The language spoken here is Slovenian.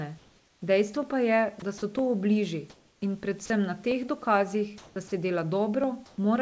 dejstvo pa je, da so to obliži, in predvsem na teh dokazih, da se dela dobro, moramo